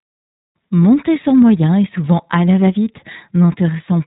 Montée sans moyens et souvent à la va-vite, n'intéressant